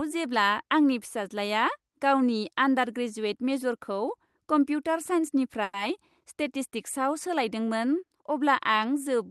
जेब्ला आंनि फिसाज्लाया गावनि आन्डार ग्रेजुएट मेजरखौ कमप्युटार साइन्सनिफ्राय स्टेटिस्टिक्सआव सोलायदोंमोन, अब्ला आं जोबोद